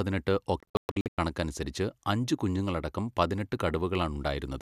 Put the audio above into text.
പതിനെട്ട് ഒക്ടോബറിലെ കണക്കനുസരിച്ച് അഞ്ച് കുഞ്ഞുങ്ങളടക്കം പതിനെട്ട് കടുവകളാണുണ്ടായിരുന്നത്.